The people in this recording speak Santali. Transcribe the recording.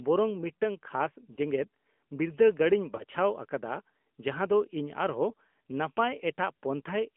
ᱵᱚᱨᱚᱝ ᱢᱤᱫᱴᱟᱝ ᱠᱷᱟᱥ ᱡᱮᱜᱮᱫ ᱵᱤᱨᱫᱟᱹᱜᱟᱲᱤᱧ ᱵᱟᱪᱷᱟᱣ ᱟᱠᱟᱫᱟ ᱡᱟᱦᱟ ᱫᱚ ᱤᱧ ᱟᱨᱦᱚᱸ ᱱᱟᱯᱟᱭ ᱮᱴᱟᱜ ᱯᱟᱱᱛᱷᱟᱭ